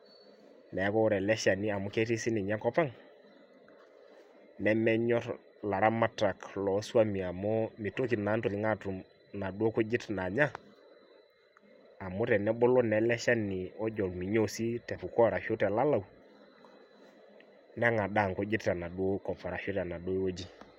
Neeku wore eleshani amu ketii sininye enkop ang', nemenyorr ilaramatak loosuamin amu mitoki naa intokitin aatum inaduo kujit naanya, amu tenebulu naa ele shani ojo olminyoosi tesapuko arashu telalau, nengadaa inkujit tenaduo kop arashu tenaduo wueji.